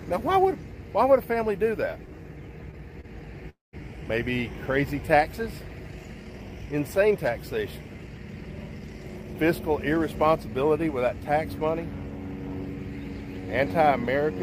Now, why would, why would a family do that? Maybe crazy taxes? Insane taxation? Fiscal irresponsibility with that tax money? Anti-American?